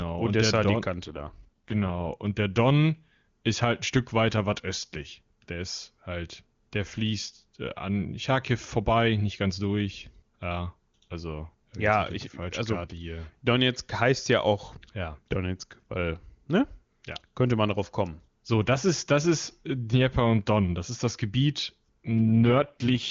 Genau. Und, und deshalb Don, die Kante da. Genau. Und der Don ist halt ein Stück weiter wat östlich. Der ist halt, der fließt äh, an Charkiw vorbei, nicht ganz durch. Ja, also. Ja, ich, ich falsche also Karte hier. Donetsk heißt ja auch ja. Donetsk, weil, ne? Ja. Könnte man darauf kommen. So, das ist, das ist Dnieper und Don. Das ist das Gebiet nördlich